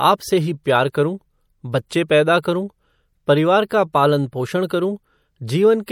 आप से ही प्यार करूँ, बच्चे पैदा करूँ, परिवार का पालन पोषण करूँ, जीवन के